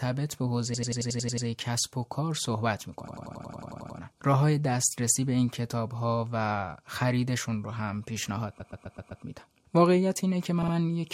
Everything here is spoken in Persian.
به حوزه کسب و کار صحبت میکنم. راه های دسترسی به این کتاب ها و خریدشون رو هم پیشنهاد میدم. واقعیت اینه که من یک